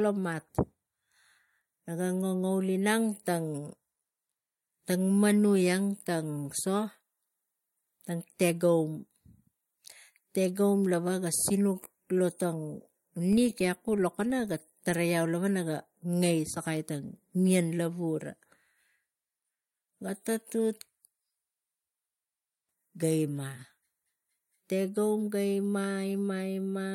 lo mat. Naga ngongoul inang e tang manui tang so ta tegaum, tegaum lava ga tuk kula nik lokono ega tarai iau lava ngei sakai tang ien lava ura ga tatut ga ima, tegaum ga ima, ima, ima